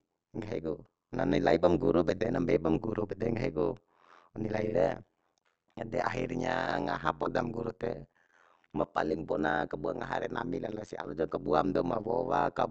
nggahi ku na nilai pam guru pede na mbei pam guru pede nggahi ku nilai re ede ahirnya ngaha podam guru de ma paling bona kabua ngaha re nami lalo sih alu jam kabuam dou ma wowa